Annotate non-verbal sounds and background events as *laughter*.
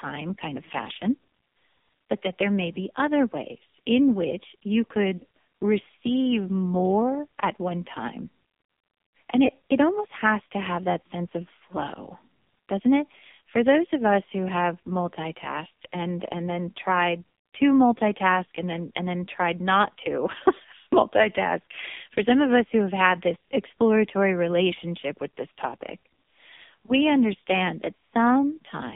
time kind of fashion, but that there may be other ways in which you could receive more at one time and it, it almost has to have that sense of flow, doesn't it? For those of us who have multitasked and and then tried to multitask and then and then tried not to *laughs* multitask, for some of us who have had this exploratory relationship with this topic, we understand that sometimes